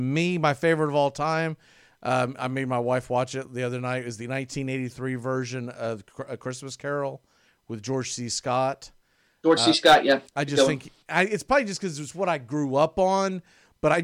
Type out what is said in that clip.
me, my favorite of all time. Um, I made my wife watch it the other night. Is the 1983 version of A Christmas Carol with George C. Scott. George uh, C. Scott, yeah. I just think I, it's probably just because it's what I grew up on, but I